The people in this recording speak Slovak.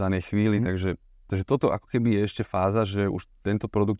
danej chvíli, mm. takže, takže toto ako keby je ešte fáza, že už tento produkt